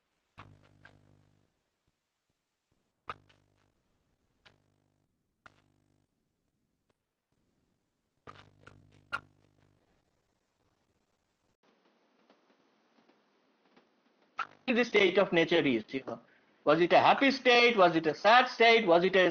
the state of nature is you know was it a happy state? Was it a sad state? Was it a